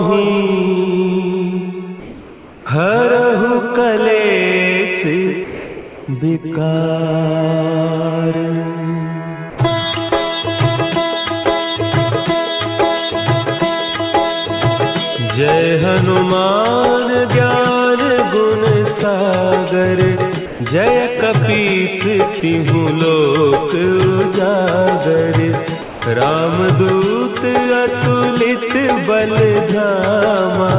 हरहु कलेस विकार जय हनुमान कर जय कपीसती हूँ लोक उजागर रामदूत अतुलित बल धामा